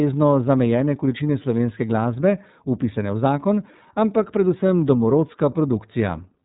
ustrezno zamejene količine slovenske glasbe, vpisane v zakon, ampak predvsem domorodska produkcija.